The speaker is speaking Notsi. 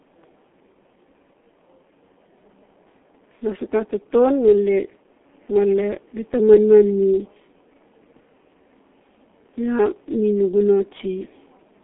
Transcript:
iaa suk xa taton ngali male gita na man mi iaa mi nugu no tsie.